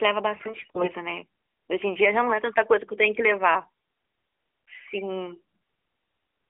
leva bastante coisa, né? Hoje em dia já não é tanta coisa que eu tenho que levar. Sim.